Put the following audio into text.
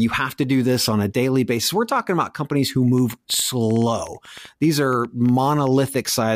You have to do this on a daily basis. We're talking about companies who move slow. These are monolithic size